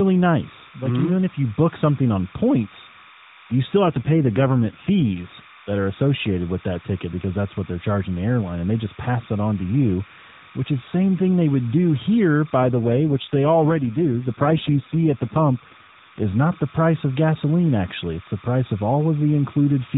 really nice. Like mm-hmm. even if you book something on points, you still have to pay the government fees that are associated with that ticket because that's what they're charging the airline and they just pass that on to you which is the same thing they would do here, by the way, which they already do. The price you see at the pump is not the price of gasoline, actually. It's the price of all of the included